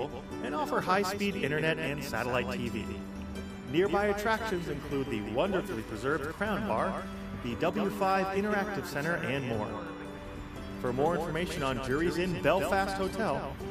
people and offer high speed internet and satellite TV. Nearby attractions include the wonderfully preserved Crown Bar, the W5 Interactive Center, and more. For more information on Jurys Inn Belfast Hotel,